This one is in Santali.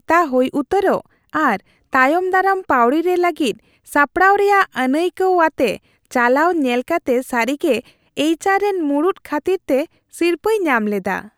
ᱱᱮᱛᱟ ᱦᱩᱭ ᱩᱛᱟᱹᱨᱚᱜ ᱟᱨ ᱛᱟᱭᱚᱢᱫᱟᱨᱟᱢ ᱯᱟᱹᱣᱲᱤ ᱨᱮ ᱞᱟᱹᱜᱤᱫ ᱥᱟᱯᱲᱟᱣ ᱨᱮᱭᱟᱜ ᱟᱹᱱᱟᱹᱭᱠᱟᱹᱣ ᱟᱛᱮ ᱪᱟᱞᱟᱣ ᱧᱮᱞ ᱠᱟᱛᱮ ᱥᱟᱹᱨᱤᱜᱮ ᱮᱭᱤᱡ ᱟᱨ ᱨᱮᱱ ᱢᱩᱲᱩᱫ ᱠᱷᱟᱹᱛᱤᱨᱛᱮ ᱥᱤᱨᱯᱟᱹᱭ ᱧᱟᱢ ᱞᱮᱫᱟ ᱾